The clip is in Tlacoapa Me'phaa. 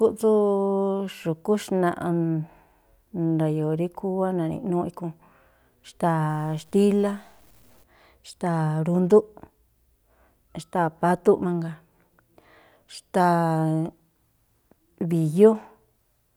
tsú xu̱kúꞌ xnaꞌ nda̱yo̱o̱ rí khúwá na̱ni̱ꞌnúúꞌ ikhúún. Xtáa̱ xtílá, xtáa̱ rundúꞌ, xtáa̱ pátúꞌ mangaa, xtáa̱ bi̱yú,